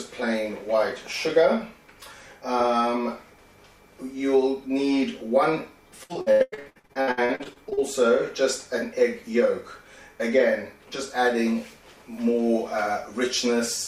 plain white sugar. Um, you'll need one full egg and also just an egg yolk. Again, just adding more uh, richness